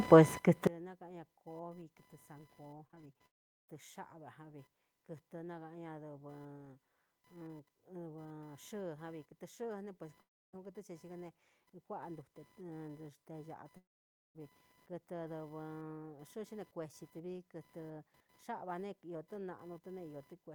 pues kɨtɨ nákaꞌan ña kōó vi ktɨ sancoó án vi kɨtɨ xáꞌva án vi kɨtɨ nákaꞌan ña dɨvɨn xɨɨ ján vi kɨtɨ xɨɨ jn ne pues kuika kon ktɨ́ xe xi k ne kuáꞌa ntutente āꞌa tɨ vi kɨtɨ dɨvɨn xɨɨ xɨ ne kuetsi tɨ vi kɨtɨ xáꞌva ne iō tɨ́ɨn naꞌnu tɨ́ ne iō tɨ́ kueti